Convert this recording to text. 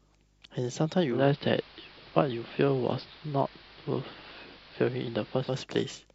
and sometime you realise that you what you feared was not worth fearing in the first place